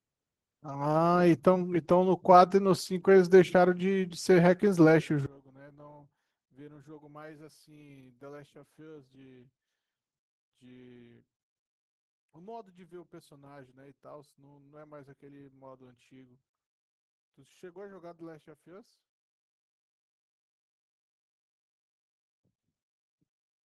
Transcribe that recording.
Ah, então, então no 4 e no 5 eles deixaram de, de ser hack and slash o jogo, né? Não viram um jogo mais assim, The Last of Us, de, de... O modo de ver o personagem, né, e tal, não, não é mais aquele modo antigo. Tu chegou a jogar The Last of Us?